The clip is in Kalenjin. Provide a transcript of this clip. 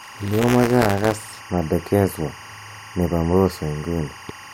olly amoje agas nadekezwa nebo mbosso inguni